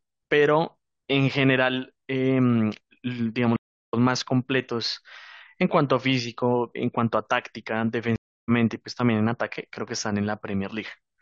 pero en general, eh, mm, l- digamos, más completos en cuanto a físico, en cuanto a táctica, defensivamente y pues también en ataque, creo que están en la Premier League.